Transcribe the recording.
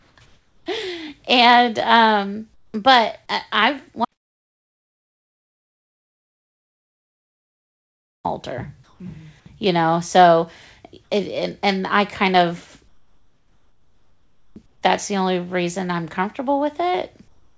and um, but uh, I've one altar. Mm-hmm. You know, so it, it and I kind of that's the only reason I'm comfortable with it.